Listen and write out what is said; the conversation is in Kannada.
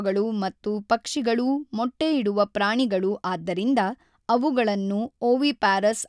ಮತ್ತು ಪಕ್ಷಿಗಳೂ ಮೊಟ್ಟೆ ಇಡುವ ಪ್ರಾಣಿಗಳು ಆದ್ದರಿಂದ ಅವುಗಳನ್ನು ಓವಿಪ್ಯಾರಸ್